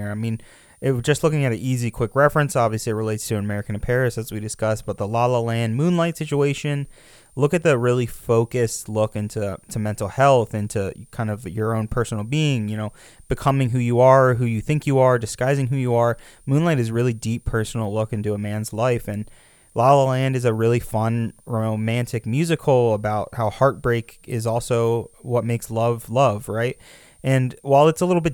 I mean, it, just looking at an easy, quick reference, obviously it relates to American in Paris, as we discussed, but the La La Land Moonlight situation look at the really focused look into to mental health into kind of your own personal being you know becoming who you are who you think you are disguising who you are moonlight is really deep personal look into a man's life and la la land is a really fun romantic musical about how heartbreak is also what makes love love right and while it's a little bit